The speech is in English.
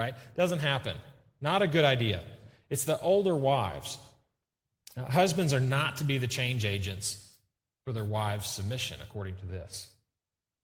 Right? Doesn't happen. Not a good idea. It's the older wives. Now, husbands are not to be the change agents for their wives' submission, according to this.